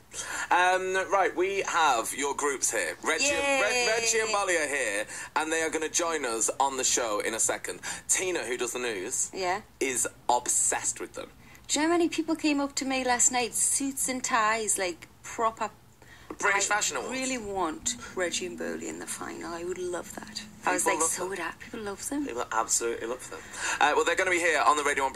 Um, right, we have your groups here. Reggie, Reggie and Bollie are here, and they are going to join us on the show in a second. Tina, who does the news, yeah, is obsessed with them. Do you know how many people came up to me last night, suits and ties, like proper British I Fashion Awards. really want Reggie and Bollie in the final. I would love that. I was like, so would I. People love them. People absolutely love them. Uh, well, they're going to be here on the Radio 1